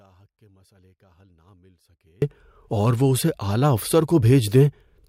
اور وہ اسے اعلی افسر کو بھیج دیں گے